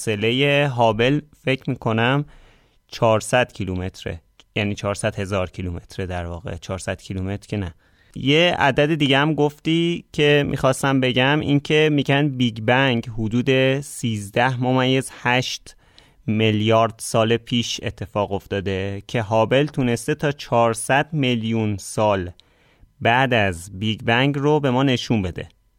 فاصله هابل فکر میکنم 400 کیلومتره یعنی 400 هزار کیلومتره در واقع 400 کیلومتر که نه یه عدد دیگه هم گفتی که میخواستم بگم اینکه میگن بیگ بنگ حدود 13 ممیز 8 میلیارد سال پیش اتفاق افتاده که هابل تونسته تا 400 میلیون سال بعد از بیگ بنگ رو به ما نشون بده